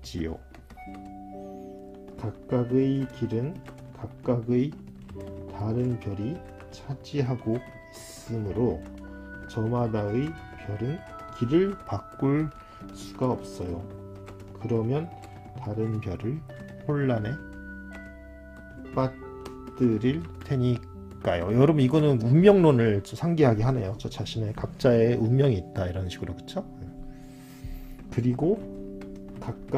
각각의 길은 각각의 다른 별이 차지하고 있으므로 저마다의 별은 길을 바꿀 수가 없어요. 그러면 다른 별을 혼란에 빠뜨릴 테니까. 걸까요? 여러분 이거는 운명론을 상기하게 하네요. 저 자신의 각자의 운명이 있다 이런 식으로 그렇죠? 그리고 각각의